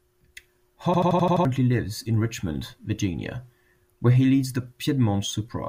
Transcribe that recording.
Hott currently lives in Richmond, Virginia where he leads The Piedmont Souprize.